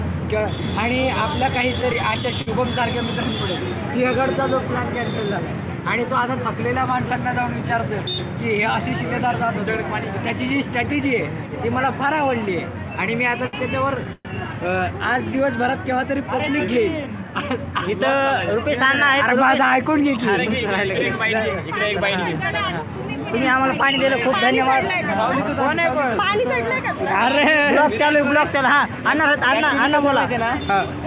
किंवा आणि आपल्या काहीतरी अशा शुभमसारख्या पुढे सिंहगडचा जो प्लॅन कॅन्सल झाला आणि तो आता थकलेल्या माणसांना जाऊन विचारतो की हे असे शिलेदार जात होते त्याची जी स्ट्रॅटेजी आहे ती मला फार आवडली आहे आणि मी आता त्याच्यावर आज दिवसभरात केव्हा तरी पब्लिक घेईल आहे ऐकून घे की तुम्ही आम्हाला पाणी दिलं खूप धन्यवाद अरे ब्लॉक चालू ब्लॉक चालू हा अन्ना अन्ना अन्ना बोला